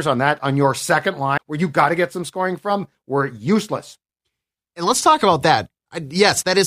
on that, on your second line, where you got to get some scoring from, were useless. And let's talk about that. Yes, that is